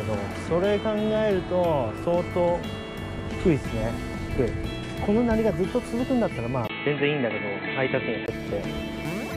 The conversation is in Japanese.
どそれ考えると相当低いですね低いこの鳴りがずっと続くんだったらまあ全然いいんだけど配達員減って